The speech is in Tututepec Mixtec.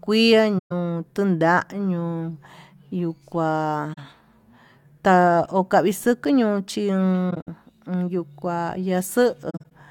ian ñuu tunda ñuu yuu kua tamixuku ñuu chin, uun yukua ñaxuu